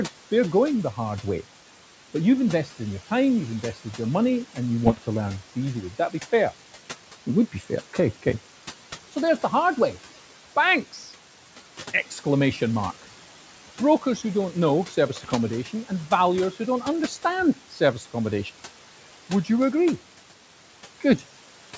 they're, they're going the hard way. But you've invested in your time, you've invested your money, and you want to learn the easy way. Would that be fair? It would be fair. Okay, okay. So there's the hard way. Banks! Exclamation mark. Brokers who don't know service accommodation and valuers who don't understand service accommodation. Would you agree? Good.